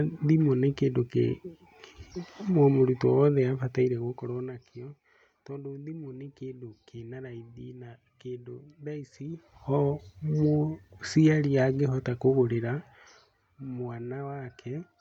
thimũ nĩ kĩndũ kĩ o mũrutwo wothe abataire gũkorwo na kĩo, tondũ thimũ nĩ kĩndũ kĩna raithi, na kĩndũ thaa ici o mũciari angĩhota kũgũrĩra mwana wake.